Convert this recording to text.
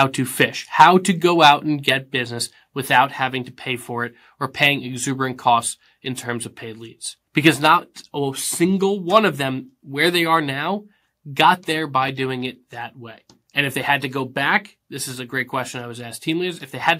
to fish, how to go out and get business without having to pay for it or paying exuberant costs in terms of paid leads. Because not a single one of them where they are now got there by doing it that way. And if they had to go back, this is a great question I was asked team leaders. If they had